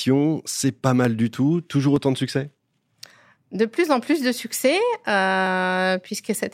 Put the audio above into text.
édition, c'est pas mal du tout, toujours autant de succès de plus en plus de succès, euh, puisque cette